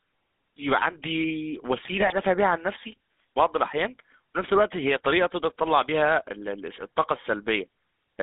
يبقى عندي وسيله ادافع بيها عن نفسي في بعض الاحيان وفي نفس الوقت هي طريقه تقدر تطلع بيها ال- ال- الطاقه السلبيه